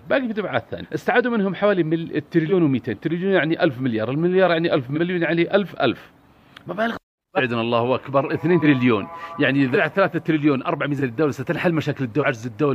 باقي في دفعات الثانية استعادوا منهم حوالي مل... تريليون و200 تريليون يعني 1000 مليار المليار يعني 1000 المليون يعني 1000 1000 مبالغ يستعدنا الله اكبر 2 تريليون يعني اذا رجع 3 تريليون اربع ميزانيه الدوله ستنحل مشاكل الدوله وعجز الدوله